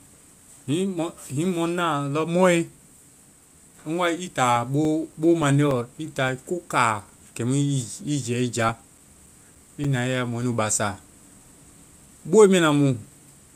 Hiŋi mɔ-hiŋi mɔ na, andɔ mɔe, ŋ wa i taa bo-bo mandeɔ kɛmu i ta ko kaa i jɛ i ja, i na i ya mɔɛ nu basa. Booe miana mu